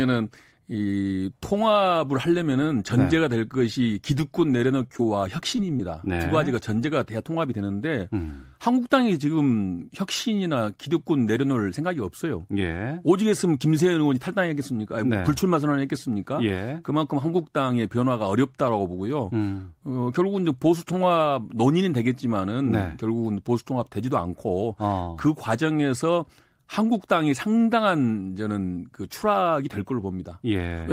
이 통합을 하려면은 전제가 네. 될 것이 기득권 내려놓기와 혁신입니다. 네. 두 가지가 전제가 돼야 통합이 되는데 음. 한국당이 지금 혁신이나 기득권 내려놓을 생각이 없어요. 예. 오직 했으면 김세현 의원이 탈당했겠습니까? 네. 불출마 선언했겠습니까? 예. 그만큼 한국당의 변화가 어렵다라고 보고요. 음. 어, 결국은 이제 보수 통합 논의는 되겠지만은 네. 결국은 보수 통합 되지도 않고 어. 그 과정에서 한국당이 상당한 저는 그 추락이 될 걸로 봅니다. 예.